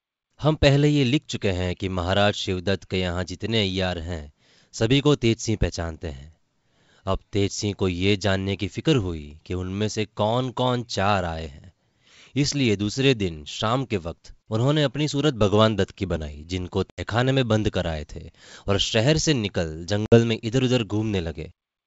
हम पहले ये लिख चुके हैं कि महाराज शिवदत्त के यहाँ जितने अयार हैं सभी को तेज सिंह पहचानते हैं अब तेज सिंह को ये जानने की फिक्र हुई कि उनमें से कौन कौन चार आए हैं इसलिए दूसरे दिन शाम के वक्त उन्होंने अपनी सूरत भगवान दत्त की बनाई जिनको तहखाने में बंद कराए थे और शहर से निकल जंगल में इधर उधर घूमने लगे